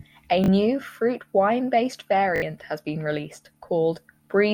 A new fruit wine-based variant has been released, called